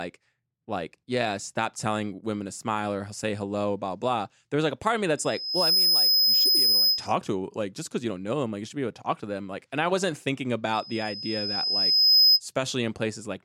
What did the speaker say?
like, like, yeah, stop telling women to smile or say hello, blah blah. There's like a part of me that's like, well, I mean, like, you should be able to like talk to like just because you don't know them, like, you should be able to talk to them, like. And I wasn't thinking about the idea that like especially in places like